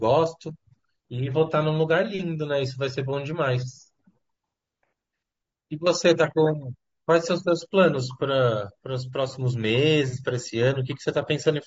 gosto e vou estar num lugar lindo, né? Isso vai ser bom demais. E você está com quais são os seus planos para para os próximos meses, para esse ano? O que que você está pensando em